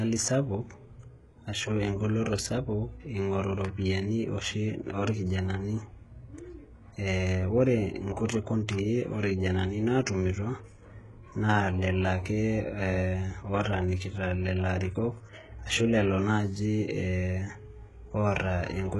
sapu ashu engoloto sapuk ing'oru iropiyiani oshi orkijanani ee ore nkuti kundii orkijanani naatuminoto naa ee lelo ake ootaanikita ilarikok ashu lelo naaji ee oota